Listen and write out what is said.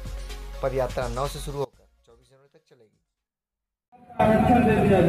यात्रा नौ से शुरू आरक्षण दे दिया